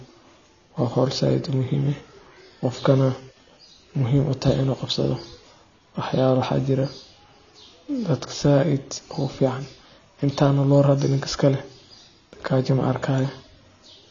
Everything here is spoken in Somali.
ay ku xiran